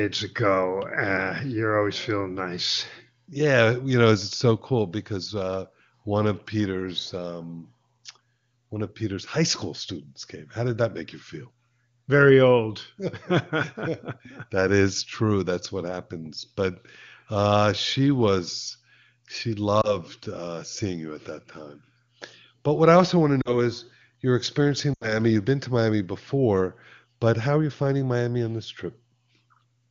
ago, uh, you're always feeling nice yeah, you know, it's so cool because uh, one of Peter's um, one of Peter's high school students came. How did that make you feel? Very old. that is true. That's what happens. But uh, she was she loved uh, seeing you at that time. But what I also want to know is you're experiencing Miami. You've been to Miami before, but how are you finding Miami on this trip?